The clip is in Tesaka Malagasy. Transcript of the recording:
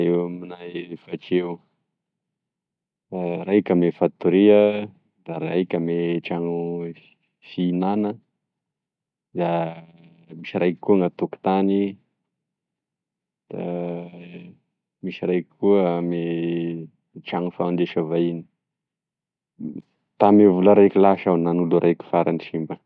eo amina efatry eo araiky ame fatoria da raiky ame trano fihinana da da misy raiky koa any atokotany da misy raiky koa amy trano fandraisa vahiny tame vola raiky lasa aho nanolo raiky farany.